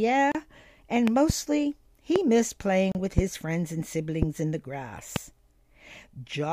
air, and mostly he missed playing with his friends and siblings in the grass.